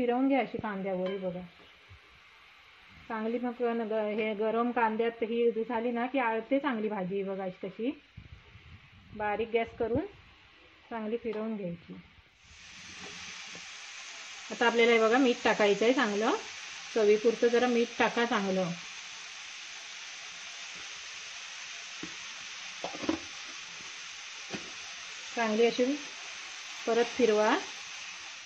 फिरवून घ्या अशी कांद्यावरी बघा चांगली मग हे गरम कांद्यात ही झाली ना की आळते चांगली भाजी बघा अशी तशी बारीक गॅस करून चांगली फिरवून घ्यायची आता आपल्याला हे बघा मीठ टाकायचं आहे चांगलं चवीपुरतं जरा मीठ टाका चांगलं चांगली अशी परत फिरवा